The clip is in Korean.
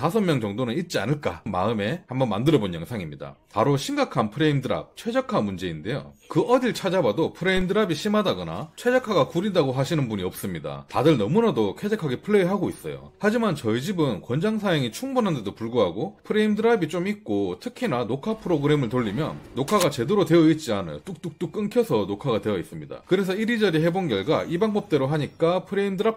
5명 정도는 있지 않을까 마음에 한번 만들어 본 영상입니다. 바로 심각한 프레임 드랍, 최적화 문제인데요. 그 어딜 찾아봐도 프레임 드랍이 심하다거나 최적화가 구린다고 하시는 분이 없습니다. 다들 너무나도 쾌적하게 플레이하고 있어요. 하지만 저희 집은 권장 사양이 충분한데도 불구하고 프레임 드랍이 좀 있고 특히나 녹화 프로그램을 돌리면 녹화가 제대로 되어 있지 않아요. 뚝뚝뚝 끊겨서 녹화가 되어 있습니다. 그래서 이리저리 해본 결과 이 방법대로 하니까 프레임 드랍도